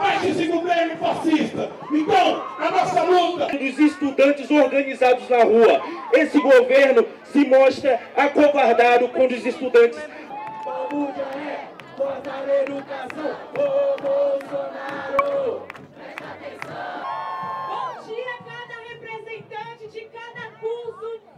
abaixo esse governo fascista. Então, a nossa luta... Dos estudantes organizados na rua. Esse governo se mostra acovardado com os estudantes. Vamos, já é, educação,